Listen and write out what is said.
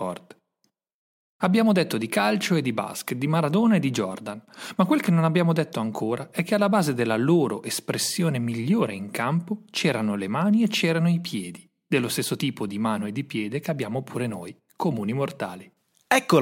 sport. Abbiamo detto di calcio e di basket, di Maradona e di Jordan, ma quel che non abbiamo detto ancora è che alla base della loro espressione migliore in campo c'erano le mani e c'erano i piedi, dello stesso tipo di mano e di piede che abbiamo pure noi, comuni mortali. Eccola